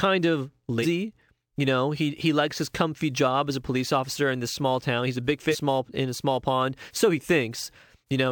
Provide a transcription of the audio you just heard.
kind of lazy. You know, he he likes his comfy job as a police officer in this small town. He's a big fish small in a small pond, so he thinks. You know,